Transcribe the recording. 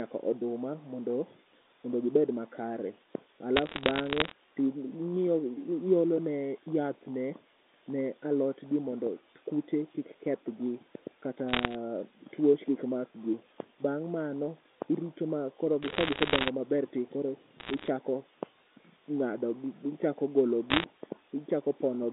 nyaka oduma mondo gibed makare. Alafu bang'e, ti ing'yogi, iolone yath ne ne alot gi mondo kute kik kethgi kata tuo kikmakgi. Bang' mano, irito ma koro kagisedongo maber ti koro ichako ng'ado gi, ichako golo gi, ichako pono